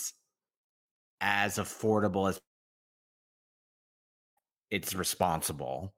as affordable as it's responsible